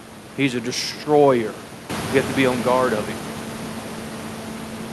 he's a destroyer. We have to be on guard of him.